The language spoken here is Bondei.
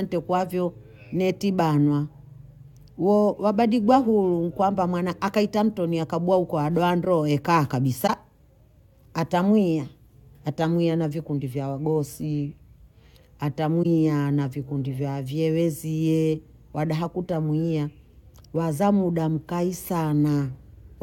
ntekwavyo netibanwa wobadigwa huru kwamba mwana akahita mtoni ekabwa hu ndoo ekaa kabisa atamwia atamwia na vikundi vya wagosi, atamwia na vikundi vya wavyee wenzie, wadaha kutamwia waza muda mkai sana,